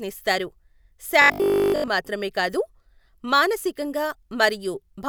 ప్రయత్నిస్తారు, శారీరకంగా మాత్రమే కాదు, మానసికంగా మరియు